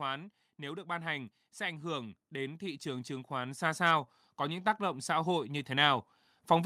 khoán nếu được ban hành sẽ ảnh hưởng đến thị trường chứng khoán ra sao, có những tác động xã hội như thế nào? Phóng viên